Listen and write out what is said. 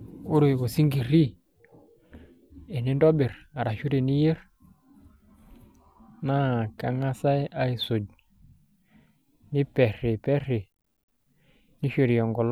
ore osonkirri tenintobirr arashu teniyierr naa keng'asai aisuj niperriperri nishori enkolong'